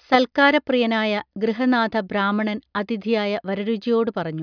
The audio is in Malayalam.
സൽക്കാരപ്രിയനായ ഗ്യഹനാഥബ്രാഹാമണൻ അതിഥിയായ വരരുചിയോടു പറഞ്ഞു